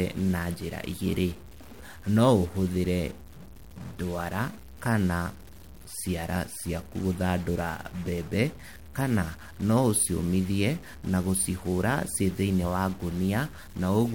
na njĩra igĩrĩ. No ũhũthĩre ndwara kana ciara ciaku gũthandũra mbembe, kana no ũciũmithie na gũcihũra ciĩ thĩiniĩ wa ngũnia no